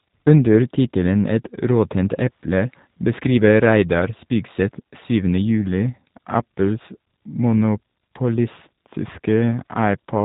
Under tittelen «Et råttent eple» beskriver Reidar Spigseth 7. juli Apples monopolistiske iPod-